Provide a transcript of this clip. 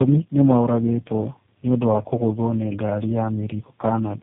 ikũmĩ ñĩmaũragitwo ñĩũndũ wa kũgũthwo nĩ ngarĩ ya mĩrĩgo Canada.